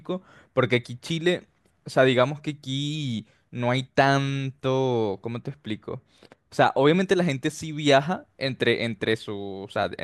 porque aquí Chile, o sea, digamos que aquí no hay tanto, ¿cómo te explico? O sea, obviamente la gente sí viaja entre, entre su, o sea,